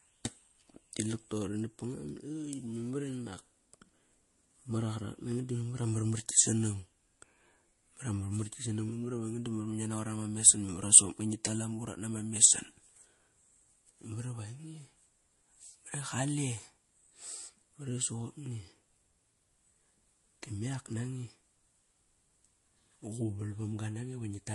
Utilak toqori napangang mamar inak maraqarak nange da memar iva marmar gisnang Mamar ama gisnang, mamar iva nge da ngia naqor ama mesan, memar iva soqop nge ngit tal ama urat nama mesan Mamar iva qale, mar i soqop nge. Dame ak nange, Quval vamga nange va ngital